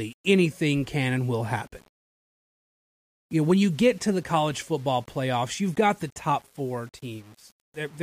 anything can and will happen. You know, when you get to the college football playoffs, you've got the top four teams. They're